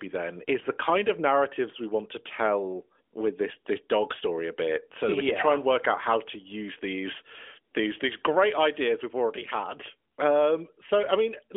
then is the kind of narratives we want to tell with this this dog story a bit so that we yeah. can try and work out how to use these these these great ideas we've already had. Um, so, I mean,